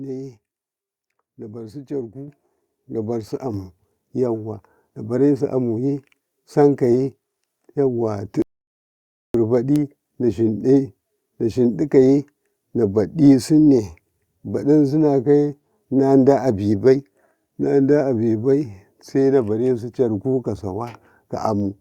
nabarsu charku nabarsu amu yawa nabaresu amu yawa nabaresu amuye yawa kabibaɗi nahinɗu nahinnɗitakaye nabaɗisine baɗasinakye nada abiby nada'a bib sai nabarasu charaku ka sawa ka amu